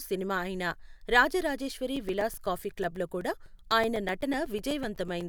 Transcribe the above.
Cinema అయిన Raja Rajeshwari Vilas coffee క్లబ్లో కూడా ఆయన నటన విజయవంతమైంది.